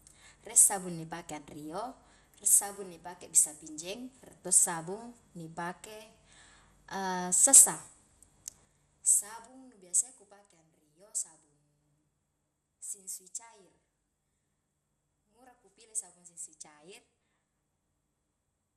rie sabung ni pake anrio, rie sabung ni pake bissa pinjeng, rie to sabung ni pake sassa, sabung nu biasaya ku pake anrio, sabung sinsui cair, ngura ku pile sabung sinsui cair,